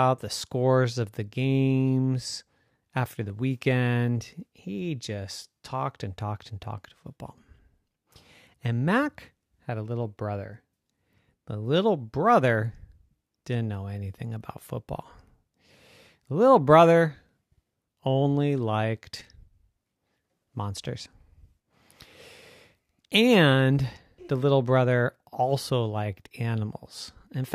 about the scores of the games after the weekend. He just talked and talked and talked football. And Mac had a little brother. The little brother didn't know anything about football. The little brother only liked monsters. And the little brother also liked animals. In